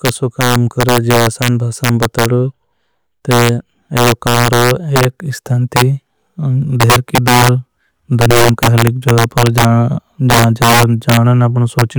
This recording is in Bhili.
काम कर जिया आसान भसाम बताड़ो। इरो काम रहो एक इस्थान ती धेर की दूर दुनियां। काहलिक जोगापर जाने न। आपने सोच